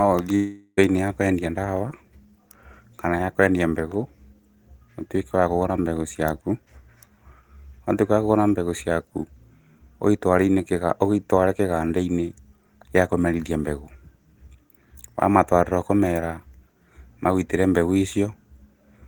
ũthiĩ nduka-inĩ ya kwendia ndawa kana ya kwendia mbegũ, ũtuĩke wa kũgũra mbegũ ciaku, watuka wakũgũra mbegu ciaku, ũitware kĩganda-inĩ gĩa kũmerithia mbegũ, wamatwarĩra ũkũmera, magũitĩre mbegũ icio,